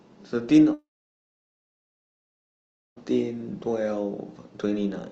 thirteen seventeen twelve twenty nine